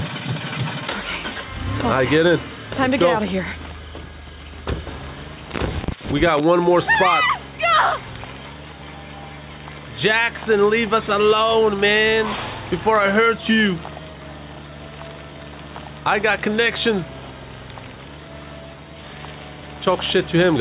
Okay. I get it. Time Let's to go. get out of here. We got one more spot. Jackson, leave us alone, man. Before I hurt you. I got connections. Talk shit to him,